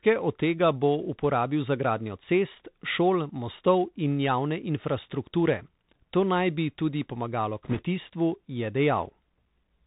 od tega bo uporabil za gradnjo cest, šol, mostov in javne infrastrukture, to naj bi tudi pomagalo kmetijstvu, je dejal.